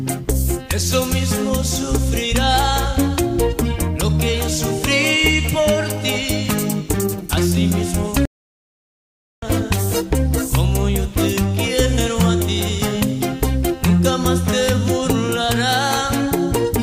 eso mismo sufrirá lo que yo sufrí por ti, así mismo querrás, como yo te quiero a ti, nunca más te burlará